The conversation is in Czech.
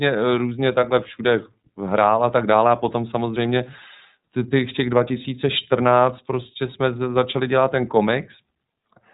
různě takhle všude hrál a tak dále a potom samozřejmě těch, těch 2014 prostě jsme začali dělat ten komiks,